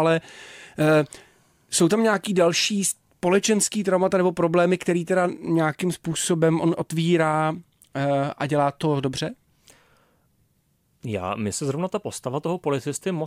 ale jsou tam nějaký další společenský traumata nebo problémy, který teda nějakým způsobem on otvírá a dělá to dobře? Já, mi se zrovna ta postava toho policisty